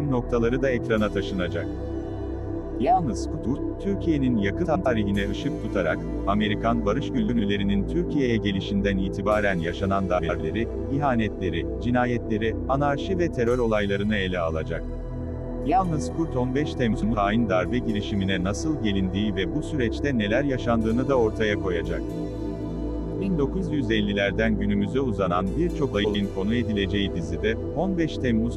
noktaları da ekrana taşınacak. Yalnız Kurt, Türkiye'nin yakın tarihine ışık tutarak, Amerikan barış gönüllülerinin Türkiye'ye gelişinden itibaren yaşanan darbeleri, ihanetleri, cinayetleri, anarşi ve terör olaylarını ele alacak. Yalnız Kurt 15 Temmuz hain darbe girişimine nasıl gelindiği ve bu süreçte neler yaşandığını da ortaya koyacak. 1950'lerden günümüze uzanan birçok olayın konu edileceği dizide, 15 Temmuz